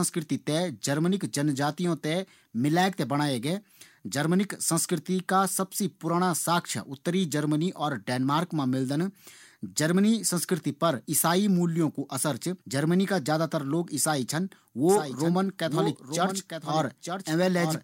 संस्कृति थें जर्मनी की जनजातियों थें मिलेक बणाये गै। जर्मनी की संस्कृति का सबसे पुराणा साक्ष्य उत्तरी जर्मनी और डेनमार्क मा मिलदिन। जर्मनी संस्कृति पर ईसाई मूल्यों कू असर च। जर्मनी का ज्यादातर लोग ईसाई छन। वू रोमन कैथोलिक चर्च और एमएलेजिकल